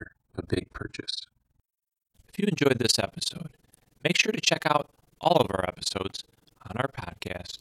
a big purchase. If you enjoyed this episode, make sure to check out all of our episodes on our podcast